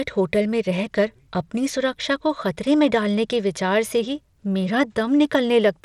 hotel में रहकर अपनी सुरक्षा को ख़तरे में डालने के विचार से ही मेरा दम निकलने लगता